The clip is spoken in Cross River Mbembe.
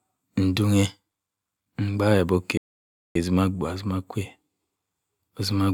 ndohe mbaak gbeh ok tuma abuagha tuma kwai, otuma